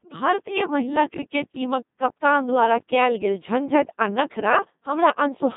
भारतीय महिला क्रिकेट टीमक कप्तान द्वारा कएल गेल झंझट आ नखरा हमरा अनसोहाँत